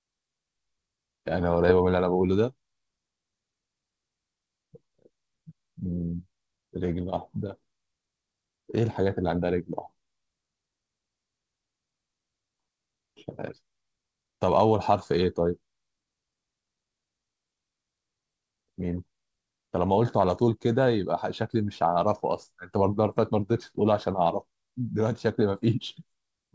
يعني انا قريبه من اللي انا بقوله ده مم، رجل واحده ايه الحاجات اللي عندها رجل واحده مش عارف طب اول حرف ايه طيب مين طالما قلته على طول كده يبقى ح- شكلي مش هعرفه اصلا انت برضه المرة اللي فاتت ما رضيتش تقوله عشان اعرفه دلوقتي شكلي ما فيش